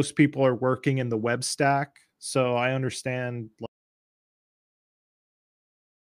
people are working in the web stack. So I understand